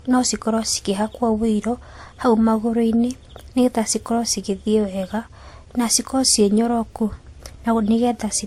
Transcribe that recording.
no cikorwo cikĩhakwo wũiro hau magũrũ-inĩ nĩ getha cikorwo cigĩthiĩ wega, na cikorwo cirĩ nyoroku, hau nĩ getha